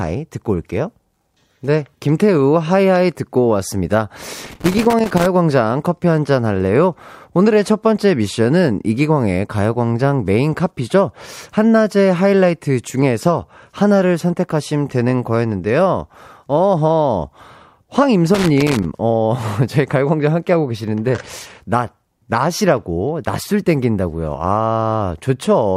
듣고 올게요. 네, 김태우 하이하이 듣고 왔습니다. 이기광의 가요광장 커피 한 잔 할래요? 오늘의 첫 번째 미션은 이기광의 가요광장 메인 카피죠. 한낮의 하이라이트 중에서 하나를 선택하시면 되는 거였는데요. 어허. 황임섭님, 어, 저희 가요광장 함께하고 계시는데, 낮, 낮이라고, 낮술 땡긴다고요. 아, 좋죠.